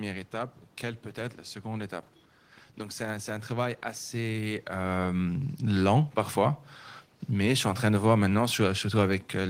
étape, quelle peut être la seconde étape donc c'est un, travail assez euh, lent parfois, mais je suis en train de voir maintenant, surtout avec euh,